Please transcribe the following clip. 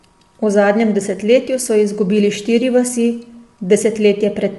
V zadnjem desetletju so izgubili štiri vasi, desetletje pred